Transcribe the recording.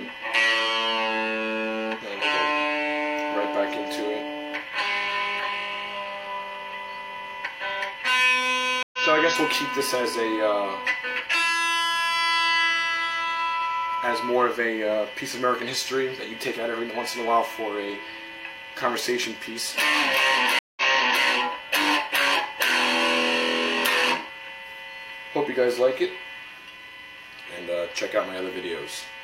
into it. So I guess we'll keep this as a uh, as more of a uh, piece of American history that you take out every once in a while for a conversation piece. Hope you guys like it, and uh, check out my other videos.